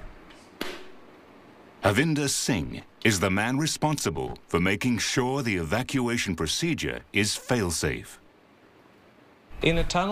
Harvinder Singh is the man responsible for making sure the evacuation procedure is fail-safe. In a tunnel